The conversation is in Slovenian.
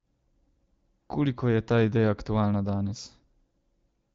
Koliko je ta ideja aktualna danes?